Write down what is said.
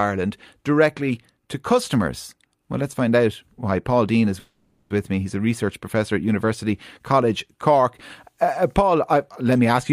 Ireland directly to customers. Well, let's find out why Paul Deane is with me. He's a research professor at University College Cork. Uh, uh Paul, I, let me ask